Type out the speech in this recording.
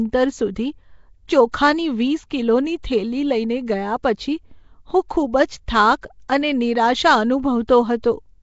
અંતર સુધી ચોખાની વીસ કિલોની થેલી લઈને ગયા પછી હું ખૂબ જ થાક અને નિરાશા અનુભવતો હતો.